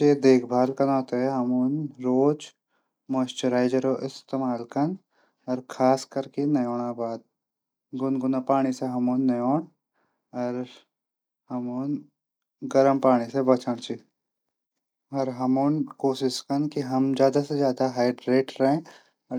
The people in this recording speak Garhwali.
देखभाल कनू त्वे हमन रोज मोचराइजर इस्तेमाल कन खासकर नैहैणो बाद। गुनगुनाना पाणी से हमन नैहण गर्म पाणी से बचण च और हमन कोशिश कन की ज्यादा से ज्यादा डिहाइड्रे रैण। और